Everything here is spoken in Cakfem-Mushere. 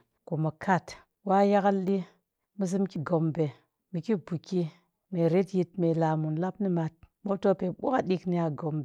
ku mu kat. Wa a yakal ɗi mɨ sa mɨ ki gombe mɨ ki buki, me retyit me la mun lap nimat mop ti mop pe mwakat a gombe